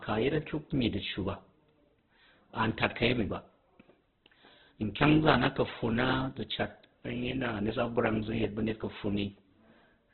ka yet a̱ntryi myyi du̱ccu ba a̱n tat ka̱yemi ba nkyang nzaan ka̱pffun na zu cat a̱nyyi na nu za brang zu̱ yet ba̱nyet ka̱pffun ni